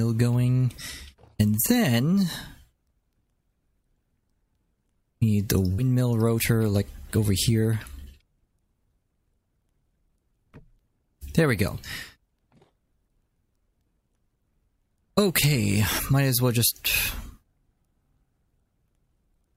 going. And then... need the windmill rotor, like, over here. There we go. Okay, might as well just